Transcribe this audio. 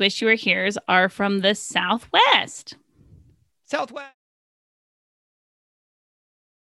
Wish You Were Here's are from the Southwest. Southwest. Yeah. Like